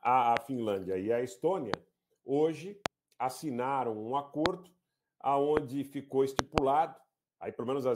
a, a Finlândia e a Estônia hoje assinaram um acordo aonde ficou estipulado Aí, pelo menos as